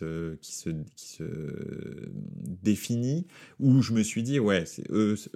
se, qui se, définit, où je me suis dit, ouais, eux,